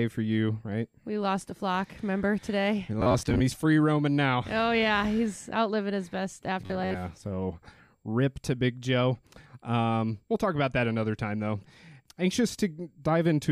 for you, right? We lost a flock member today. We lost him. He's free roaming now. Oh yeah, he's outliving his best afterlife. Yeah. So, rip to Big Joe. Um, we'll talk about that another time though. Anxious to dive into